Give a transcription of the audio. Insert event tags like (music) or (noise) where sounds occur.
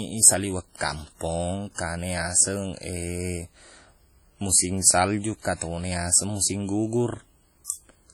isaliweng kampong kana yaseng (hesitation) musing salju engka tona yaseng musing gugur